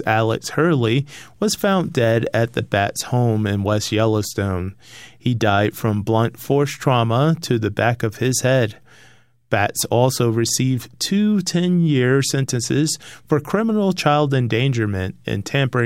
Alex Hurley was found dead at the Batts' home in West Yellowstone. He died from blunt force trauma to the back of his head. Batts also received two 10 year sentences for criminal child endangerment and tampering